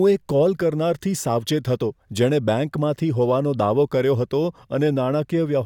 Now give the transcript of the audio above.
એક કોલ કરનારથી સાવચેત હતો, જેણે બેંકમાંથી હોવાનો દાવો કર્યો હતો અને નાણાકીય